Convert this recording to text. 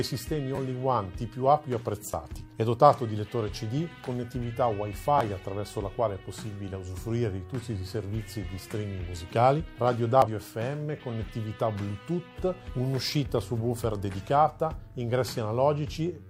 sistemi all-in-one TPA più apprezzati. È dotato di lettore CD, connettività WiFi attraverso la quale è possibile usufruire di tutti i servizi di streaming musicali, radio DAB, radio FM, connettività Bluetooth, un'uscita su subwoofer dedicata, ingressi analogici